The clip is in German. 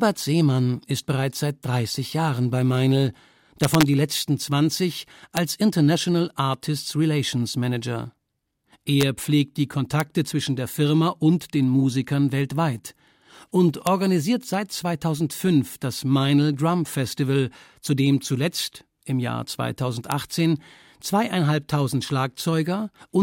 Seemann ist bereits seit 30 Jahren bei Meinl, davon die letzten 20 als International Artists Relations Manager. Er pflegt die Kontakte zwischen der Firma und den Musikern weltweit und organisiert seit 2005 das Meinl Drum Festival, zu dem zuletzt im Jahr 2018 zweieinhalbtausend Schlagzeuger